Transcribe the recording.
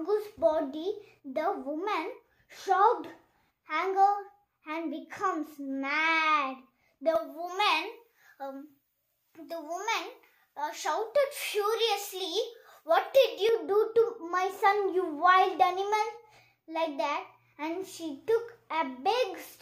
mongoose body, the woman shouted anger and becomes mad. The woman, um, the woman uh, shouted furiously, "What did you do to my son, you wild animal!" Like that, and she took a big